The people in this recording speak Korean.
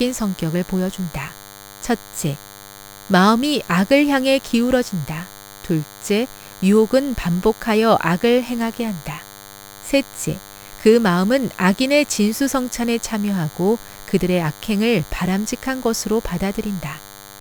성격을 보여준다. 첫째, 마음이 악을 향해 기울어진다. 둘째, 유혹은 반복하여 악을 행하게 한다. 셋째, 그 마음은 악인의 진수성찬에 참여하고 그들의 악행을 바람직한 것으로 받아들인다.